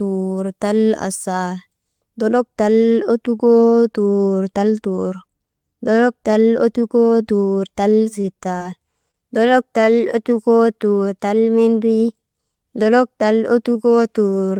tuur tal asaal, dolok tal ottukoo tuur tal tuur, dolok tal ottukoo tuur tal sittal, dolok tal ottukoo tuur tal mendrii, dolok tal ottukoo tuur